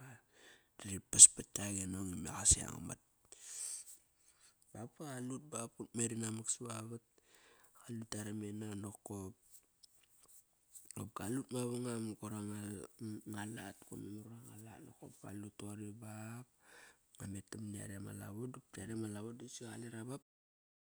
aqa Ritpas pat kiak e nong ima qaseng mat Ba ba qaliut bap but meri namak savavat. Qalut kia remena nokop Nokop kalut mavangam, koir anga lat nokop. Koir memar vang lat nokop kaliut toqori bap, ngua met tamani yare ma lavo dopki yare ma lavo disi qalera bap ba ramet